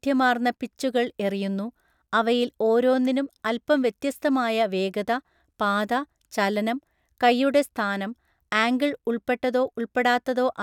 വൈവിധ്യമാർന്ന പിച്ചുകൾ എറിയുന്നു, അവയിൽ ഓരോന്നിനും അല്പം വ്യത്യസ്തമായ വേഗത, പാത, ചലനം, കൈയുടെ സ്ഥാനം, ആംഗിൾ ഉൾപ്പെട്ടതോ ഉൾപ്പെടാത്തതോ